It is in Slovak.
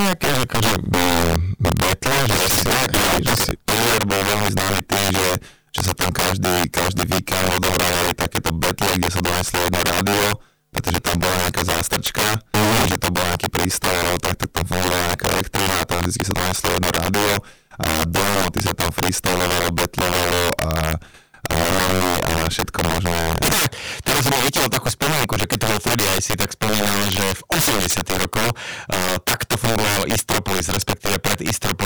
nejaké, že, že akože, mm, betle? Že Presne si, tak. Hej, že si... Pilier bol veľmi známy tým, že, že sa tam každý, každý víkend odohrávali takéto betle, kde sa doneslo jedno rádio, pretože tam bola nejaká zástrčka, mm-hmm. tým, že to bol nejaký prístav, alebo tak, tak tam fungovala nejaká elektrina a tam vždy sa doneslo jedno rádio a do nemoty sa tam freestylovalo, betlovalo a a na mami a na všetko možné. Inak, teraz si mi videl takú spomienku, že keď tu bol Freddy Icy, tak spomínal, že v 80 rokov uh, takto fungoval Istropolis, respektíve pred Istropolisom